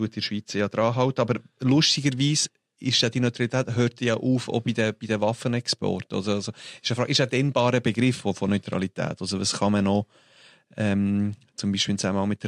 in der Schweiz ja dran hält. Aber lustigerweise ist ja die Neutralität hört ja auf auch bei den, bei den Waffenexporten. Also, also ist, eine Frage, ist ein dehnbarer Begriff von Neutralität. Also was kann man noch ähm, zum Beispiel im Zusammenhang mit der